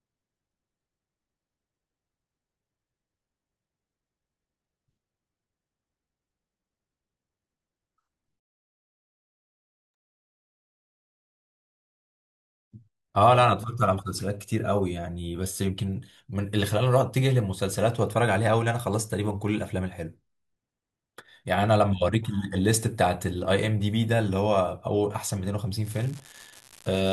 اه لا انا اتفرجت على مسلسلات كتير قوي يعني بس يمكن من اللي خلاني اروح اتجه للمسلسلات واتفرج عليها قوي انا خلصت تقريبا كل الافلام الحلوه يعني انا لما اوريك ال- الليست بتاعت الاي ام دي بي ده اللي هو اول احسن 250 فيلم آه